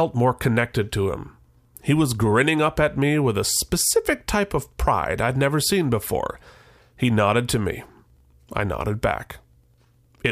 more connected to him. He was grinning up at me with a specific type of pride I'd never seen before. He nodded to me. I nodded back. It